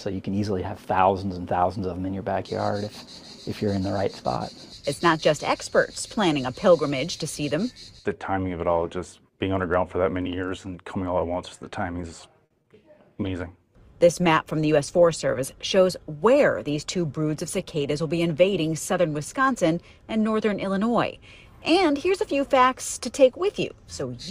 So you can easily have thousands and thousands of them in your backyard if, if you're in the right spot. It's not just experts planning a pilgrimage to see them. The timing of it all, just being underground for that many years and coming all at once, the timing is amazing. This map from the U.S. Forest Service shows where these two broods of cicadas will be invading southern Wisconsin and northern Illinois. And here's a few facts to take with you so you